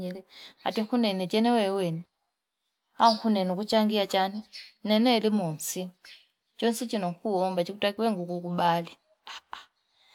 achi kunene, chenwene anikuchangiachanu nenelimonse chonsi chinokuomba chitakiwe kukubali ah